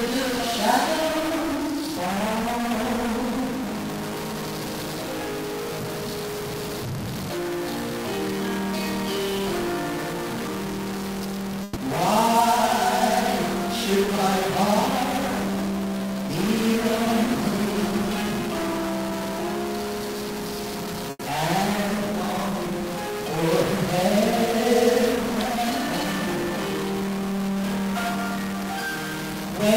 the shadows fall? Why should my heart be lonely?